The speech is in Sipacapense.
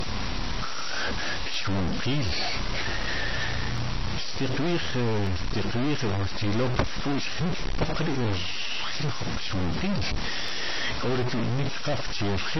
qxwinqiil xtiq b'iij mu xtiqyool puq k'u'x jnik'poq ri'rjil jun qxwinqiil, k'o ri kb'inik qaqche rjil